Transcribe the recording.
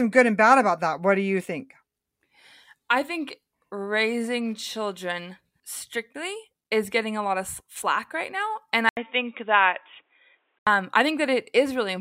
some good and bad about that what do you think i think raising children strictly is getting a lot of flack right now and i think that um, I think that it is really